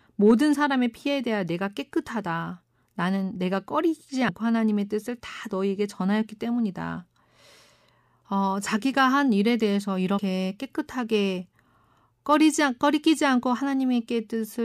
모든 사람의 피해에 대하여 내가 깨끗하다. 나는 내가 꺼리지 않고 하나님의 뜻을 다 너희에게 전하였기 때문이다. 어, 자기가 한 일에 대해서 이렇게 깨끗하게 꺼리지 꺼리끼지 않고 하나님께 뜻을